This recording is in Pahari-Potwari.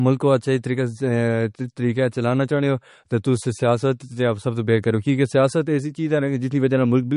ملک کو اچھے طریقے سے چلانا چاہو گے تو سیاست تے آپ سب بے قرب کی سیاست ایسی چیز ہے جس کی وجہ سے ملک